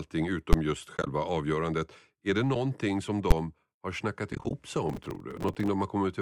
allting utom just själva avgörandet, är det någonting som de har snackat ihop sig om tror du? Någonting de har kommit